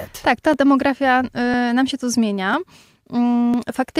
Z. Tak, ta demografia nam się tu zmienia. Mm,